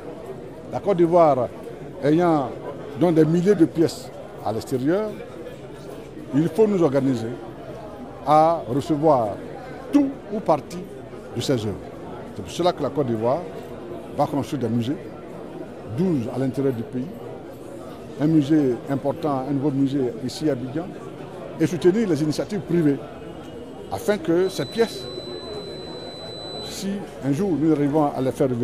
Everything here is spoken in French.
La Côte d'Ivoire ayant donc des milliers de pièces à l'extérieur, il faut nous organiser à recevoir tout ou partie de ces œuvres. C'est pour cela que la Côte d'Ivoire va construire des musées, 12 à l'intérieur du pays, un musée important, un nouveau musée ici à Bigan, et soutenir les initiatives privées afin que ces pièces, si un jour nous arrivons à les faire